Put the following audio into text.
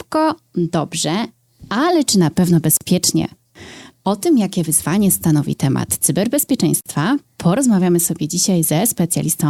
dobrze, ale czy na pewno bezpiecznie? O tym, jakie wyzwanie stanowi temat cyberbezpieczeństwa, porozmawiamy sobie dzisiaj ze specjalistą